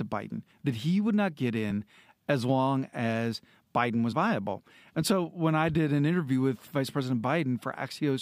to Biden that he would not get in as long as Biden was viable. And so when I did an interview with Vice President Biden for Axios